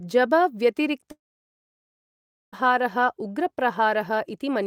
जब व्यतिरिक्तः मुष्टिप्रहारः उग्र प्रहारः इति